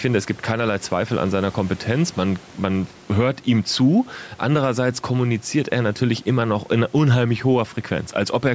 finde, es gibt keinerlei Zweifel an seiner Kompetenz. Man, man hört ihm zu. Andererseits kommuniziert er natürlich immer noch in unheimlich hoher Frequenz, als ob er